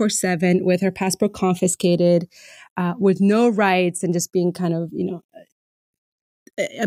seven with her passport confiscated, uh, with no rights, and just being kind of you know